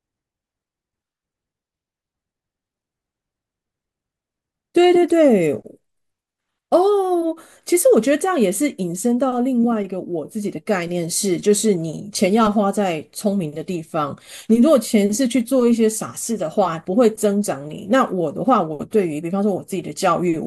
对对对，哦，其实我觉得这样也是引申到另外一个我自己的概念是，就是你钱要花在聪明的地方。你如果钱是去做一些傻事的话，不会增长你。那我的话，我对于比方说我自己的教育，